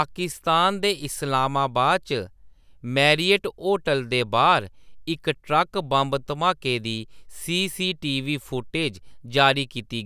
पाकिस्तान दे इस्लामाबाद च Marriott hotel दे बाह्‌‌र इक ट्रक बंब धमाके दी सीसीटीवी फुटेज जारी कीती